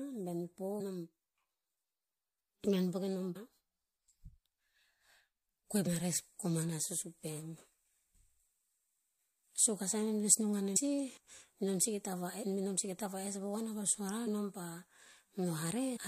bihean po nom, bihaen po ke nom koep a res pah koman a susupen. Suk a sah e nom to nes nung a nenem sih, nom seke hikta va'es be nom seke hikta va'es vovoan hava o sura nom pah noh a res, a